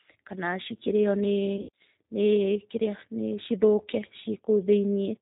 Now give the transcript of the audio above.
kana cikĩrĩo nĩ cithũke ciĩ kũu thĩiniĩ.